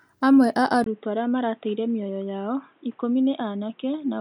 Amwe a arũtwo arĩa marateĩre mĩoyo yao ĩkumĩ ni anake nao